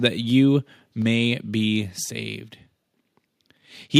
that you may be saved. He